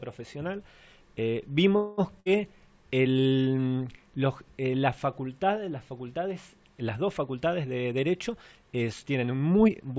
profesional, eh, vimos que el, los, las facultades, las dos facultades de Derecho tienen un muy buen